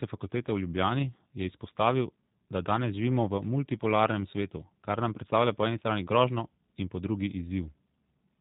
fakultete v Ljubljani je izpostavil, da danes živimo v multipolarnem svetu, kar nam predstavlja po eni strani grožnjo in po drugi izziv.